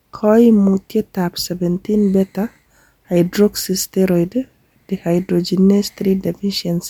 Koimutietab 17 beta hydroxysteroid dehydrogenase 3 deficiency